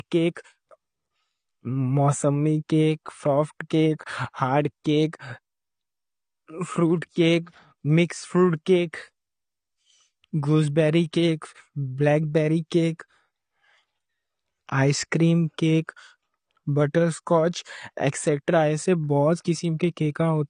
کیک، موسمی کیک، سافٹ کیک، ہارڈ کیک، فروٹ کیک، مکس فروٹ کیک، گوزبیری کیک، بلیک بیری کیک، آئس کریم کیک، بٹر سکوچ، ایٹ سیٹرا۔ ایسے بہت قسم کے کیکاں ہوتے